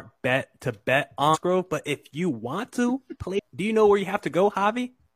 bet to bet on Musgrove. But if you want to place do you know where you have to go, Javi?